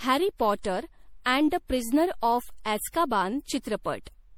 Harry Potter and the Prisoner of Azkaban चित्रपट